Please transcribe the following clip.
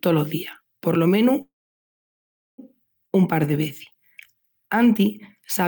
to los días, por lo menus un par de vezis. Antis,